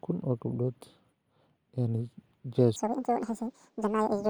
kun oo gabdhood ayaa nijaasoobay intii u dhaxaysay Jannaayo iyo